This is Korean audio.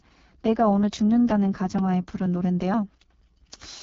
내가 오늘 죽는다는 가정하에 부른 노래인데요.